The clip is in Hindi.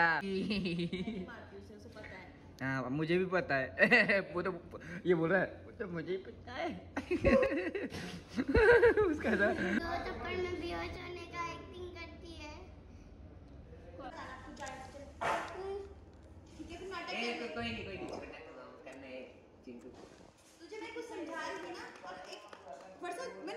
हाँ मुझे भी पता है वो तो ये बोल रहा है वो तो मुझे ही पता है उसका था तो तो तुझे मैं कुछ समझा रही ना और एक मैं